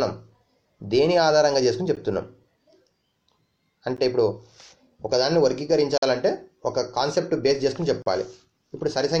దేని ఆధారంగా చేసుకుని చెప్తున్నాం అంటే ఇప్పుడు ఒకదాన్ని వర్గీకరించాలంటే ఒక కాన్సెప్ట్ బేస్ చేసుకుని చెప్పాలి ఇప్పుడు సరి